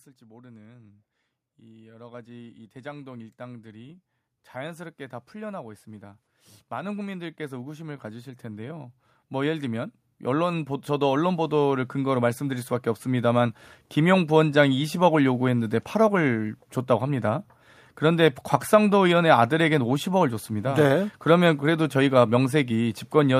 있었을지 모르는 이 여러 가지 이 대장동 일당들이 자연스럽게 다 풀려나고 있습니다. 많은 국민들께서 의구심을 가지실 텐데요. 뭐 예를 들면 언론 보, 저도 언론 보도를 근거로 말씀드릴 수밖에 없습니다만 김용 부원장이 20억을 요구했는데 8억을 줬다고 합니다. 그런데 곽상도 의원의 아들에겐 50억을 줬습니다. 네. 그러면 그래도 저희가 명색이 집권